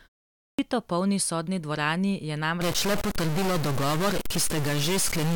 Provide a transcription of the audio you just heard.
nabito polni sodni dvorani je namreč le potrdilo dogovor, ki sta ga že sklenila